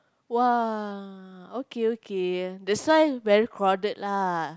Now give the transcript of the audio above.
!wah! okay okay the size very crowded lah